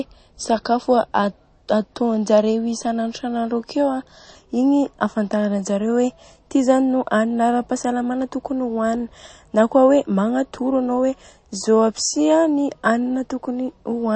sakafo a atôanjareo isanandroisandro akeo a. Igny ahafantaranjareo hoe ty zany no hanina ara-pahasalamana tokony ohanina, na kôa hoe magnatoro anô hoe zô aby si any i hanina tokony